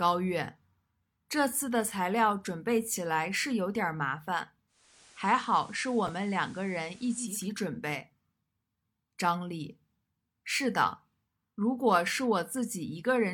高月，这次的材料准备起来是有点麻烦，还好是我们两个人一起准备。张丽，是的，如果是我自己一个人